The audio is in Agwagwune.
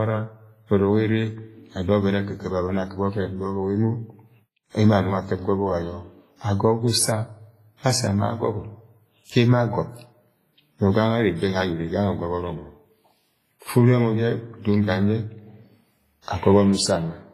owuaru ọrọk ene ada ọvẹn ekɨkɨb gu abek emo, emo abọne akɨb ga ọbọk ayọ agọbọ usa ye asa amagọbọ yẹ emo agei nọ gange are bẹng ayẹ ure gangẹ ugo p ọrọk nwẹ agobo ni usa nwẹ